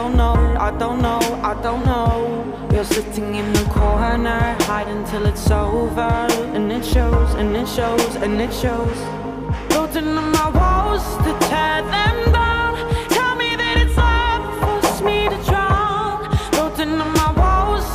don't know, I don't know, I don't know You're sitting in the corner, hiding till it's over And it shows, and it shows, and it shows Building on my walls to tether